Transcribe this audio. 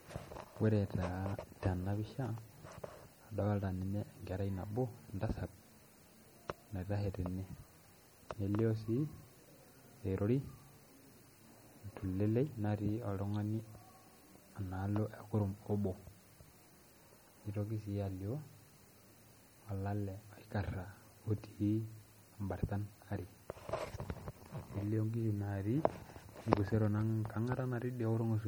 Oee taa tenapisha idolta entasat naitashe tene nelio erori tulelei natii oltungani tekurum nitoki si alio olale oikaea otii mbarsan are nelio nkishu natii enkangata naisiaja orngosuani